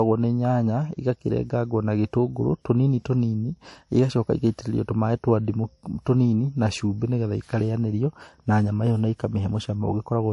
nĩ nyanya ĩgakĩrengangwo na gĩtũngũrũ tũnini tũnini, igacoka igaitĩrĩrio tũmaĩ twa ndĩmu tũnini na cumbĩ, nĩgetha ikarĩyanĩrio na nyama ĩyo na ikamĩhe mũcamo ũgĩkoragwo